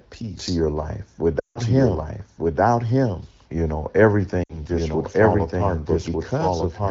peace to your life. Without him, you know, everything just would fall apart, but because of him,